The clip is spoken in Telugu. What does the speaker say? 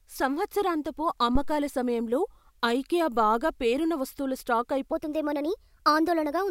సంవత్సరాంతపు అమ్మకాల సమయంలో ఐకియా బాగా పేరున్న వస్తువుల స్టాక్ అయిపోతుందేమోనని ఆందోళనగా